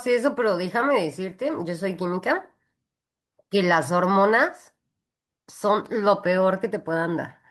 eso, pero déjame decirte, yo soy química, que las hormonas son lo peor que te puedan dar.